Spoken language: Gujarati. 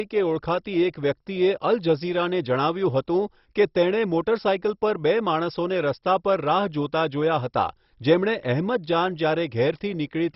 તરીકે ઓળખાતી એક વ્યક્તિએ અલ જઝીરાને જણાવ્યું હતું કે તેણે મોટરસાયકલ પર બે માણસોને રસ્તા પર રાહ જોતા જોયા હતા, જેમણે અહેમદ જાન જ્યારે ઘેરથી નીકળી